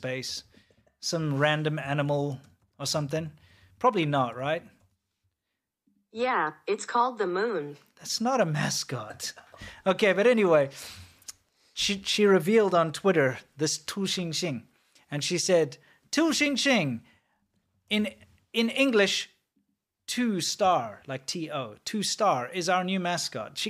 space? some random animal or something? Probably not, right? Yeah, it's called the moon. That's not a mascot. Okay, but anyway, she she revealed on Twitter this Tu Xing Xing, and she said Tu Xing Xing, in in English, two star like T O two star is our new mascot. She